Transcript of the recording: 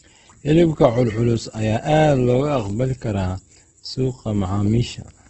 Hilibka culculus ayaa aad looga aqbali karaa suuqa macaamiisha.